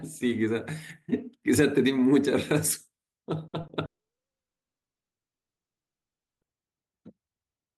sí, quizás quizás tenés mucha razón.